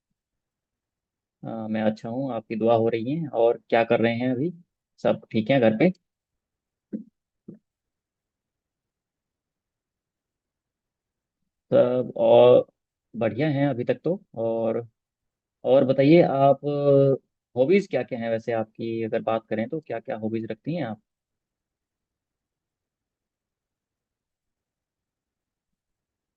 अ, मैं अच्छा हूँ आपकी दुआ हो रही है और क्या कर रहे हैं अभी सब ठीक है घर पे सब और बढ़िया हैं अभी तक तो और और बताइए आप हॉबीज क्या क्या हैं वैसे आपकी अगर बात करें तो क्या क्या हॉबीज रखती हैं आप